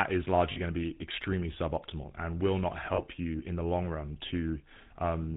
is largely going to be extremely suboptimal and will not help you in the long run to um,